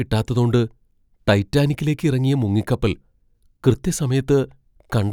കിട്ടാത്തതോണ്ട് ടൈറ്റാനിക്കിലേക്ക് ഇറങ്ങിയ മുങ്ങിക്കപ്പൽ കൃത്യസമയത്ത്